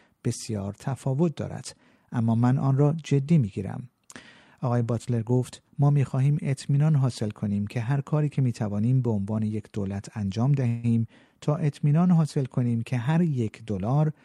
بسیار تفاوت دارد اما من آن را جدی گیرم آقای باتلر گفت ما میخواهیم اطمینان حاصل کنیم که هر کاری که میتوانیم به عنوان یک دولت انجام دهیم تا اطمینان حاصل کنیم که هر یک دلار